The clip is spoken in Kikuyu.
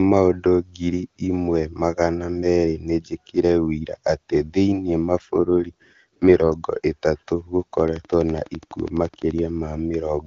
maũndũ ngiri imwe magana merĩ nĩnjĩkĩre wũira atĩ thĩinĩ mabũrũri mĩrongo ĩtatũ gũkoretwo na ikuũ makĩria ma mĩrongo